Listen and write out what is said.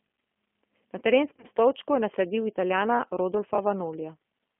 Na trenerskem stolčku je nasledil Italijana Rodolfa Vanolija.